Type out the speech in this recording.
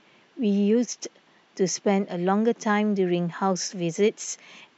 we used to spend a longer time during house visits